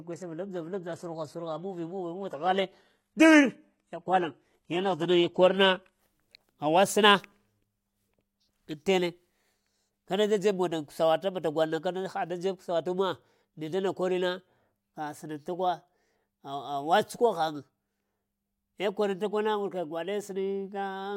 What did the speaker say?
gwesha vəlabdza, vəlabdza sərgho, sərgha muvi, muva t'ghale, dəngərrrr kwalaŋ yana ahdəna hai kor na, awa səna ŋ tene məna da dzeb nana gwaɗa kana da kusa wata ha da dzeb kusatu ma ne ɗa na kori na a sənən ta wa a awa tsuka ghaŋ, eh kwaranta ta kun na wurka gwaɗe sənyiŋ ŋ